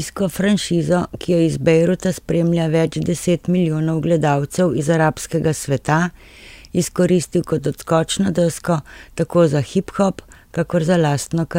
franšizo, ki jo iz Bejruta spremlja več deset milijonov gledalcev iz arabskega sveta, izkoristil kot odskočno desko tako za hiphop kakor za lastno